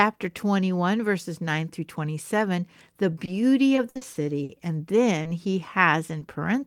chapter 21, verses 9 through 27, the beauty of the city, and then he has in